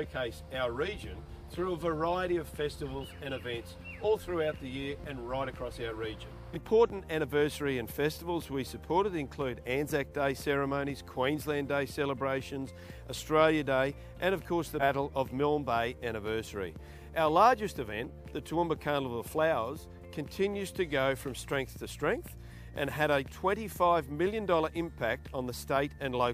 showcase our region through a variety of festivals and events all throughout the year and right across our region. Important anniversary and festivals we supported include Anzac Day ceremonies, Queensland Day celebrations, Australia Day, and of course the Battle of Milne Bay anniversary. Our largest event, the Toowoomba Carnival of Flowers, continues to go from strength to strength and had a $25 million impact on the state and local